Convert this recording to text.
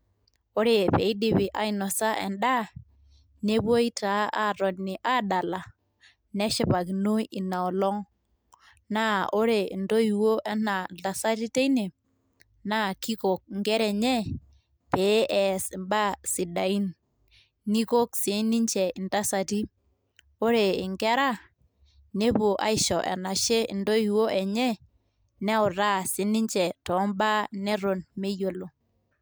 oree peidipi ainosa endaa, nepuoi taa aatoni adala neshipakinoi inaalong, naa ore intoiwuo anaa ntasai teine, naa keikok nkera enye pee eas imbaa sidain, neikok sii ninche ntasati. Ore nkera nepuo aisho enashe ntoiwuo enye neutaa sininche too mbaa neton meyiolo.